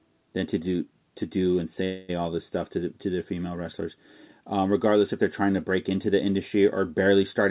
than to do to do and say all this stuff to the, to their female wrestlers, um, regardless if they're trying to break into the industry or barely starting